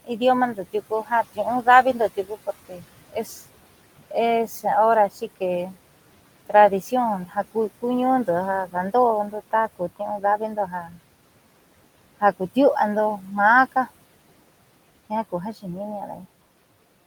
idiomando kuniu'unnda'avindo porque es hora que tradicion jaku kuñuundo jaa daando'ondo ta ku niu'undaavindo ja kuutiu'ando maaka jiaa ku ja xiini'ini ada'aña.